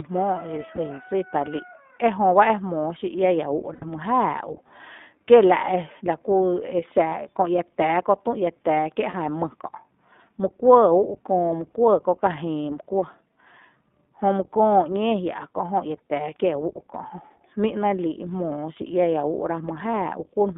e jyn dsí talii’ ejöba ejmóo xí iⱥⱥ iⱥ úu’ mý jáaá ú kiela’ lakú exa köö tü ia tⱥⱥ kié’ jan mý kö’ mý kuɇɇ ú’u’ köö mý kuɇɇ köö ka jïï, jö my köo ‘ñee jia’ kö’ jö ‘ñee ia tⱥⱥ kié’ ú’ kö’ jmíi’ n’née’ lii’ jmóo xí iⱥⱥ iⱥ úu’ rá mý jáaá ú’ kuro’